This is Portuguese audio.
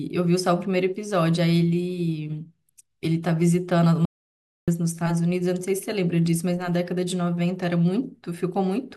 eu vi só o primeiro episódio, aí ele, ele tá visitando algumas nos Estados Unidos. Eu não sei se você lembra disso, mas na década de 90 era muito, ficou muito,